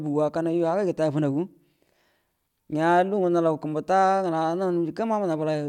bugu akanaiju hagai gətaya funagu nya lungu nulagu kumbu ta ngona jikə mamunnnauwa bəlayu